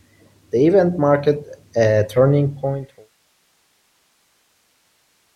The event marked a turning point toward the decline of anti-Semitism